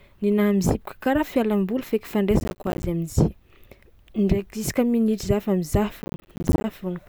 ninahy am'zy koa karaha fialamboly feky fandraisako azy am'zy indraiky isaka minitra za fa mizaha foagna mizaha foagna,